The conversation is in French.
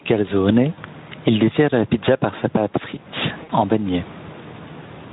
calzone, ils diffèrent de la pizza par sa pâte frite en beignets.